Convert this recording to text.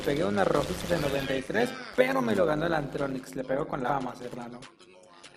pegué una rojiza de 93. Pero me lo ganó el Antronix. Le pegó con la fama, hermano.